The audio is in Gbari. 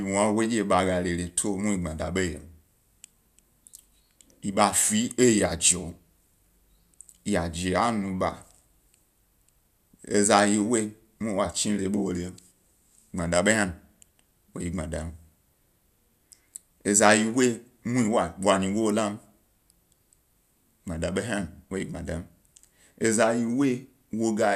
dye bareretu muhni gbmada ḃo yem, ḃafe eyaje, yaje a nu ḃa, ezayi woyi muhni wa chi ere ḃa worem, gbmada ḃe hni, eza yi wo yi muhni wo bwa nyigo wo lam, gbmada be hni, wo yi gbmadam, ezayiwoyi wo ga